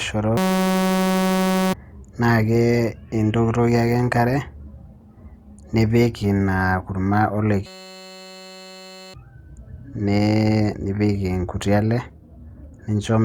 oshoro naake intokitokie ake enkare, nipik ina kurma oloikempe, nipik inkuti ale, nincho